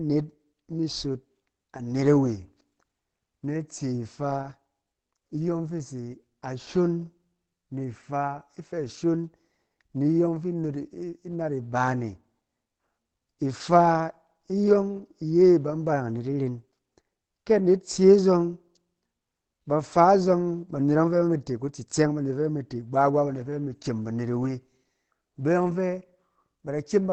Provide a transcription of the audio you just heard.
net misot anet awe, na tse ifa iyɔng fi ise ashon ni ifa ifɛ ashon ni iyɔng fi inodi, ṫ, inaad ibaane, ifa iyɔng iye iban barang anet iren. Kɛ aned tse azɔng ba fa a zɔng banet yɔng fɛ bami te kuts-itsɛng banet fɛ bami te gba-gba, ba net fɛ bami kyem banet awe. Ba yɔng fɛ bada kyem ba